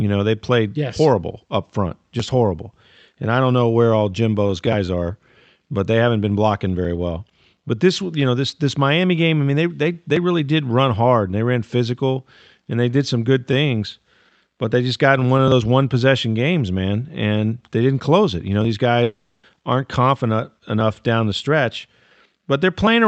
You know, they played yes. horrible up front, just horrible. And I don't know where all Jimbo's guys are, but they haven't been blocking very well. But this, you know, this this Miami game, I mean, they they they really did run hard and they ran physical and they did some good things but they just got in one of those one possession games, man, and they didn't close it. You know, these guys aren't confident enough down the stretch, but they're playing